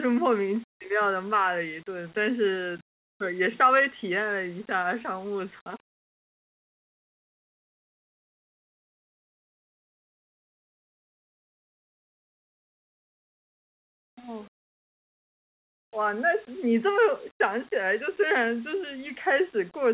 是莫名其妙的骂了一顿，但是对也稍微体验了一下商务舱。哦哇，那你这么想起来，就虽然就是一开始过